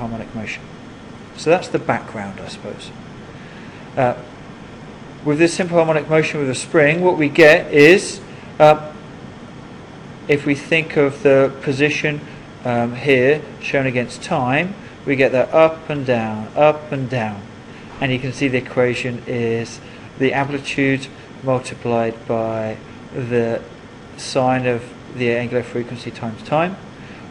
harmonic motion. So that's the background I suppose. Uh, with this simple harmonic motion with a spring what we get is uh, if we think of the position um, here shown against time we get that up and down, up and down and you can see the equation is the amplitude multiplied by the sine of the angular frequency times time